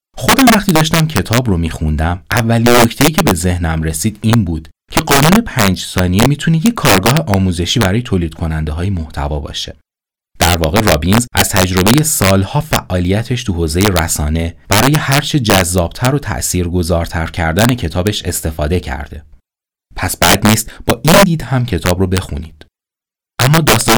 خودم وقتی داشتم کتاب رو میخوندم اولین نکته‌ای که به ذهنم رسید این بود که قانون پنج ثانیه میتونه یک کارگاه آموزشی برای تولید کننده های محتوا باشه. در واقع رابینز از تجربه سالها فعالیتش تو حوزه رسانه برای هرچه جذابتر و گذارتر کردن کتابش استفاده کرده. پس بعد نیست با این دید هم کتاب رو بخونید. اما داستان